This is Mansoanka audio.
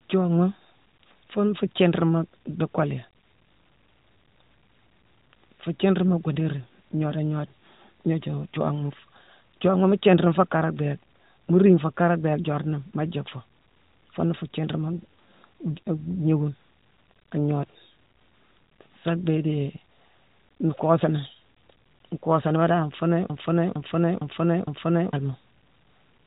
Thiionghma fuune fuu thiirimma dhii kooléyé. fuu thiirimma goo néérine ngnooda ngnoode gnooju-thiionghma. Thiionghma mu jiirine fuu kaara dhéé, mu riigh foo kaara dhéé a joorni maa jiick foo. Fuune fuu jiirimma-e-gnoowune an gnoodena. Sa dhééye dii nkoosanane. Nkoosanama dan fuune maalema.